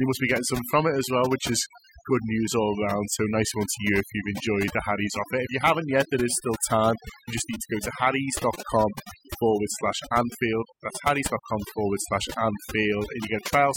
they must be getting something from it as well, which is good news all around. So nice one to you if you've enjoyed the Harry's offer. If you haven't yet, there is still time. You just need to go to harrys.com forward slash Anfield. That's harrys.com forward slash Anfield, and you get a trial